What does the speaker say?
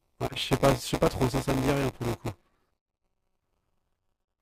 Ouais, je sais pas, je sais pas trop, ça, ça me dit rien pour le coup.